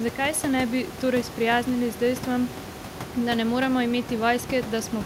Zakaj se ne bi torej sprijaznili s dejstvom, da ne moremo imeti vojske, da smo